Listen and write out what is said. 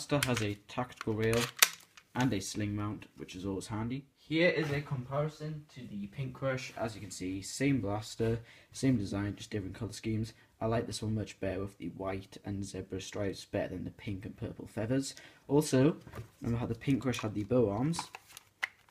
has a tactical rail and a sling mount, which is always handy. Here is a comparison to the Pink Crush. As you can see, same blaster, same design, just different colour schemes. I like this one much better with the white and zebra stripes better than the pink and purple feathers. Also, remember how the Pink Crush had the bow arms,